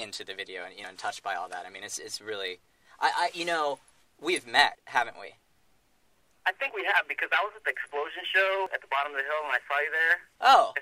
into the video and, you and touched by all that. I mean, it's, it's really... I, I, you know, we've met, haven't we? I think we have because I was at the explosion show at the bottom of the hill and I saw you there. Oh. I